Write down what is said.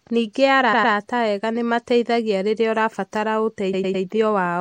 Ningĩ arata ega nĩ mateithagia rĩrĩa ũrabatara ũteithio wao.